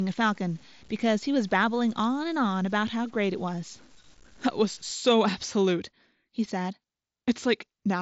a falcon, because he was babbling on and on about how great it was. That was so absolute, he said. It's like